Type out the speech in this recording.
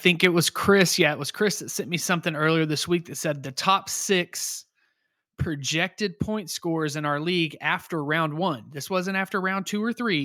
think it was Chris, yeah, it was Chris that sent me something earlier this week that said the top six projected point scores in our league after round one. This wasn't after round two or three.